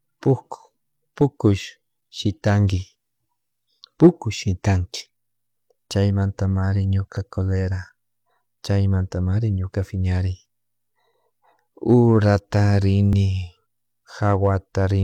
puku pukush shitanki puku shikanchik chay manta mary ñuka colera, chay manta mari ñuka piñari uratararini hawatarini